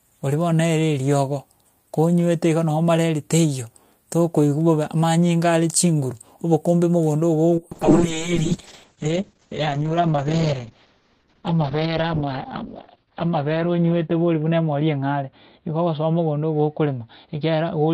oria bono nere eriogo, konywete iga no mareria teiyo, tokoigwa bobe amanyinga are chinguru, obokombe mogondo igo oogwaka buna eeri, eh, yanyure amabere, amabere ama ama amabere onywete bori buna emori eng'are. Igo ogosoa mogondo igo okorema, ekiagera